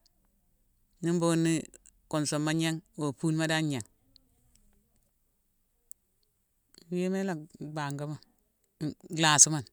ni. Ni bhugune-i-kunsuma gnégh wo fulma dan gnégh. Wima ila bhangamoni, nlhasimoni,